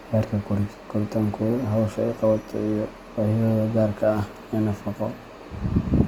heerka koritaankooda, hawsha ay qabato, iyo baahiyahooda gaarka ah ee nafaqo.